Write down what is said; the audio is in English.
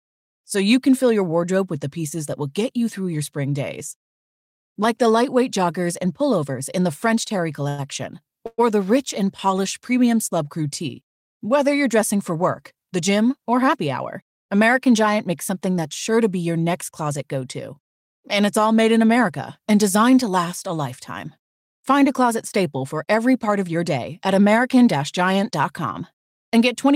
so you can fill your wardrobe with the pieces that will get you through your spring days. Like the lightweight joggers and pullovers in the French Terry collection, or the rich and polished premium Slub Crew tee. Whether you're dressing for work, the gym, or happy hour, American Giant makes something that's sure to be your next closet go to. And it's all made in America and designed to last a lifetime. Find a closet staple for every part of your day at American Giant.com and get